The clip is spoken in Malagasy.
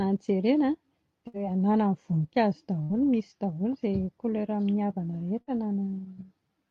no jerena dia hananan'ny voninkazo daholo, misy daholo izay couleur amin'ny avana rehetra na ny